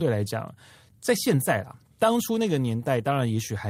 对来讲，在现在啦。当初那个年代，当然也许还